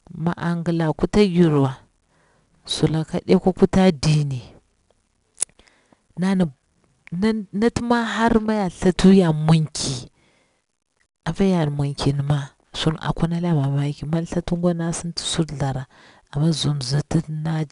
mi an gila kuta girwa sulaka ɗi akwa kuta dini nati ma lormi yaa thati ya mwaki apa ya mwankin ma sun aluwa nalayar mamaki, mi di thati ngwa ɗa sinti sur thlara, amma zum mditi da